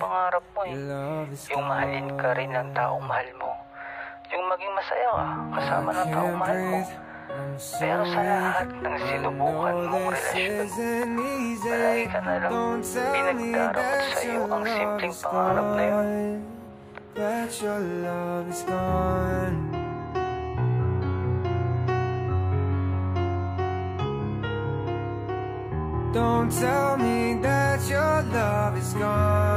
pangarap mo eh. Yung mahalin ka rin ng taong mahal mo. Yung maging masaya ka kasama ng taong mahal mo. Pero sa lahat ng sinubukan mong relasyon, palagi ka na lang pinagdarapot sa'yo ang simpleng pangarap na yun. That your love is gone Don't tell me that your love is